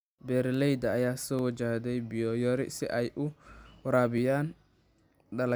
Beeraleyda ayaa soo wajahday biyo yari si ay u waraabiyaan